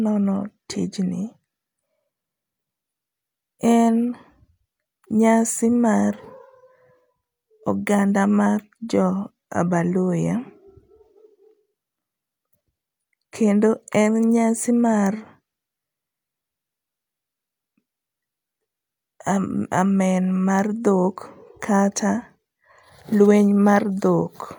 anono tijni en nyasi mar oganda mar jo abaluhya kendo en nyasi mar amen mar dhok kata lweny mar dhok,